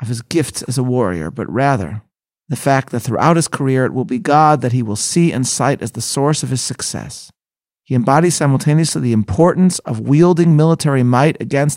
of his gifts as a warrior, but rather the fact that throughout his career it will be God that he will see and cite as the source of his success. He embodies simultaneously the importance of wielding military might against